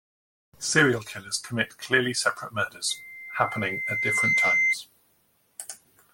Serial killers commit clearly separate murders, happening at different times.